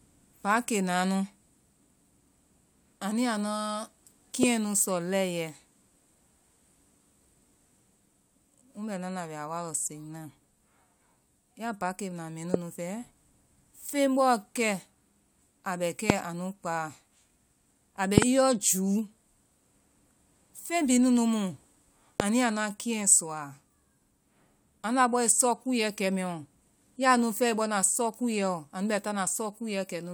Paakema nui anu yaa nua kɛyɛ nu sɔ lɛiɛ, mbɛ nana we a wa lɔ sen naa ya paakenaa nu fee fen bɔɔ kɛ a bɛ kɛ anu kpaa, a bɛ yɔ juu, fen bihi nu nu mu anui yaa nua keyɛ sɔa, anda bɔe sɔkuunyɛ kɛ mɛɛɔ ya nu fɛɛle bɔna sɔkuuyɛ anu bɛ taana sɔkuuyɛ kɛnulɔ